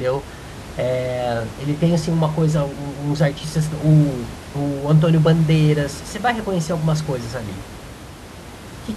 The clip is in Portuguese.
É, ele tem, assim, uma coisa, u- uns artistas, o, o Antônio Bandeiras. Você vai reconhecer algumas coisas ali. O que que